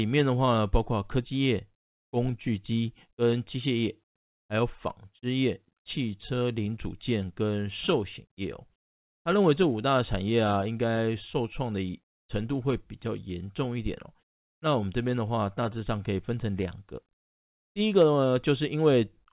面的话呢，包括科技业、工具机跟机械业，还有纺织业、汽车零组件跟寿险业哦。他认为这五大产业啊，应该受创的程度会比较严重一点哦。那我们这边的话，大致上可以分成两个。第一个呢，就是因为